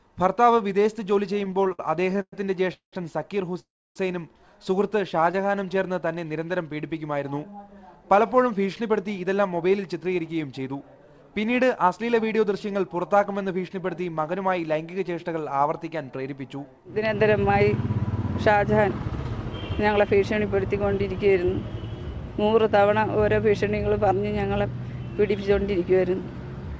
ഭർത്താവ് വിദേശത്ത് ജോലി ചെയ്യുമ്പോൾ അദ്ദേഹത്തിൻ്റെ ജ്യേഷ്ഠൻ സക്കീർ ഹുസൈനും സുഹൃത്ത് ഷാജഹാനും ചേർന്ന് തന്നെ നിരന്തരം പീഡിപ്പിക്കുമായിരുന്നു പലപ്പോഴും ഭീഷണിപ്പെടുത്തി ഇതെല്ലാം മൊബൈലിൽ ചിത്രീകരിക്കുകയും ചെയ്തു പിന്നീട് അശ്ലീല വീഡിയോ ദൃശ്യങ്ങൾ പുറത്താക്കുമെന്ന് ഭീഷണിപ്പെടുത്തി മകനുമായി ലൈംഗിക ചേഷ്ടകൾ ആവർത്തിക്കാൻ പ്രേരിപ്പിച്ചു ദിനന്തരമായി ഷാജഹാൻ ഞങ്ങളെ ഭീഷണിപ്പെടുത്തിക്കൊണ്ടിരിക്കുകയായിരുന്നു നൂറ് തവണ ഓരോ ഭീഷണികൾ പറഞ്ഞ് ഞങ്ങളെ പീഡിപ്പിച്ചുകൊണ്ടിരിക്കുമായിരുന്നു